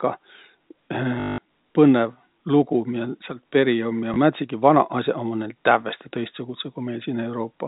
põnnõv lugu, miä säält peri um ja määntsegi vanaq as'aq ummaq näil tävveste tõistsugudsõq ku meil siin Euruupah.